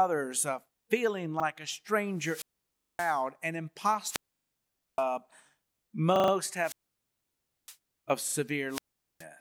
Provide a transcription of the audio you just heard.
others, of uh, feeling like a stranger an impostor club, most of severe loneliness.